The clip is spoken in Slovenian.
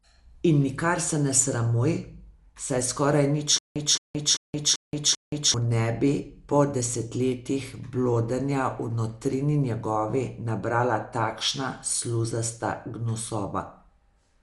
In nikar se ne sramuj, saj skoraj ni mu ne bi po desetletjih blodenja v notrini njegovi nabrala takšna sluzasta gnusoba.